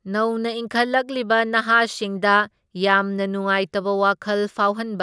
ꯅꯧꯅ ꯏꯪꯈꯠꯂꯛꯂꯤꯕ ꯅꯍꯥꯁꯤꯡꯗ ꯌꯥꯝꯅ ꯅꯨꯡꯉꯥꯏꯇꯕ ꯋꯥꯈꯜ ꯐꯥꯎꯍꯟꯕ